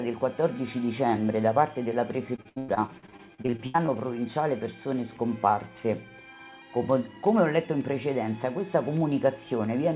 del 14 dicembre da parte della prefettura del piano provinciale persone scomparse. Come ho letto in precedenza, questa comunicazione viene